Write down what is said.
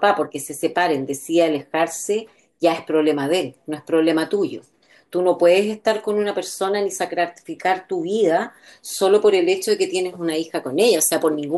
porque se separen, decide alejarse, ya es problema de él, no es problema tuyo. Tú no puedes estar con una persona ni sacrificar tu vida solo por el hecho de que tienes una hija con ella, o sea, por ningún